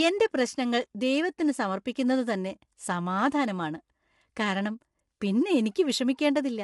എന്‍റെ പ്രശ്നങ്ങൾ ദൈവത്തിന് സമർപ്പിക്കുന്നതു തന്നെ സമാധാനമാണ്, കാരണം പിന്നെ എനിക്ക് വിഷമിക്കേണ്ടതില്ല.